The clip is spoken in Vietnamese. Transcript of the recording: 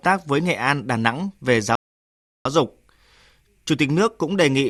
tác với Nghệ An, Đà Nẵng về giáo dục. Chủ tịch nước cũng đề nghị